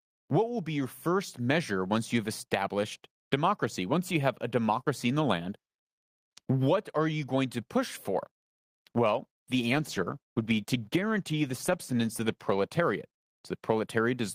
what will be your first measure once you've established democracy? Once you have a democracy in the land, what are you going to push for? Well, the answer would be to guarantee the subsistence of the proletariat. So the proletariat is